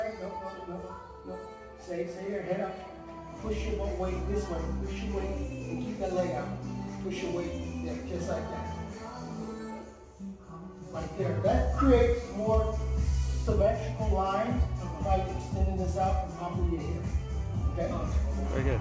way. No, no, no, no. Stay, stay here, head up. Push your weight this way. Push your weight and keep that leg out. Push your weight there, just like that. Right there. That creates more symmetrical lines by extending this out and popping your hip. Okay? Very good.